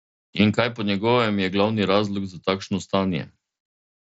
In kaj po njegovem je glavni razlog za takšno stanje?